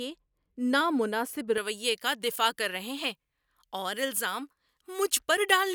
کے نامناسب رویے کا دفاع کر رہے ہیں اور الزام مجھ پر ڈالنے